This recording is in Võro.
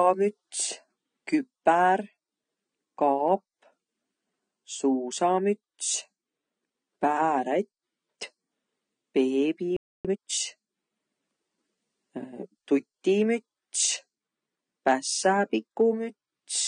Nokamüts, küpär, kaap, suusamüts, päärätt, beebimüts, tutimüts, pässäpikumüts.